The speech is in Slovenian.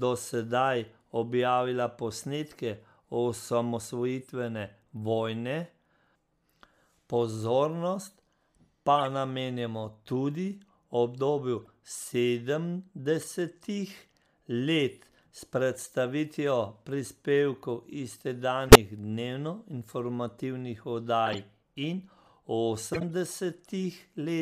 do sedaj objavila posnetke osamosvojitvene vojne, pozornost pa namenjamo tudi obdobju sedemdesetih let s predstavitvijo prispevkov iz tedanjih dnevno informativnih oddaj in osemdesetih let